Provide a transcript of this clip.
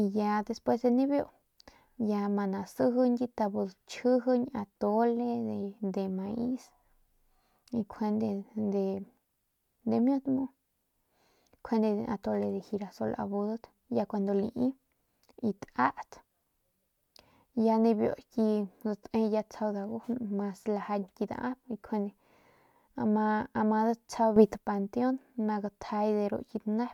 y ya despues de nibiu ya ma nasijiñyat abudat chjijiñ atole de maiz y njuande dimiut nep muu njuande atole de jirasol abudat ya kuandu lai y tata y ya nibiu ki te ya tsjau dagujun ya mas lajañ ki daap njuande amadat tsjau biu t panteon ma gatjay de ru kit nep.